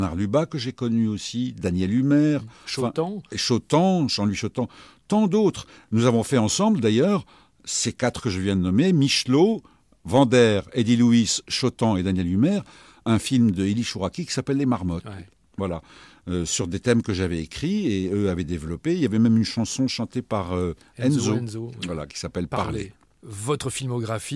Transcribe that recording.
Lubat, que j'ai connu aussi, Daniel Humer, mmh. Chotan, Jean-Louis Chotan, tant d'autres. Nous avons fait ensemble, d'ailleurs, ces quatre que je viens de nommer, Michelot, Vander, Eddie Louis, Chotan et Daniel Humer, un film de Eli Chouraki qui s'appelle Les Marmottes. Voilà, euh, sur des thèmes que j'avais écrits et eux avaient développés. Il y avait même une chanson chantée par euh, Enzo, voilà, qui s'appelle Parler. Votre filmographie,